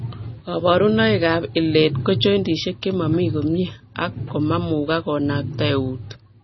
Kaborunoik ab ileet ko joindisiek chemamii komyee ak komamugak konakta euut